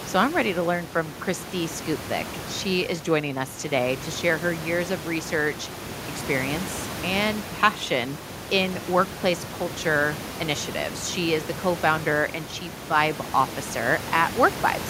So I'm ready to learn from Kristi Skutvik. She is joining us today to share her years of research experience and passion in workplace culture initiatives. She is the co founder and chief vibe officer at Work Vibes.